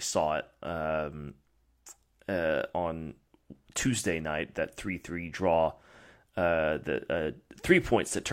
saw it um, uh, on Tuesday night that three three draw, uh, the uh, three points that